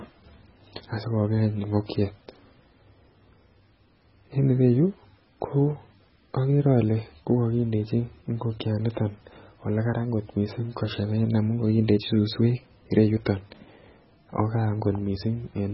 asikokeny ingokiet, en ireyuu ko okere ole ko kokindechi ingokia ndoniton ole Karan kot missing kosheben amun ko kokindechi suswek yuton okaran kot missing en